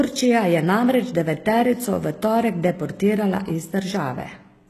Turčija je namreč deveterico v torek deportirala iz države.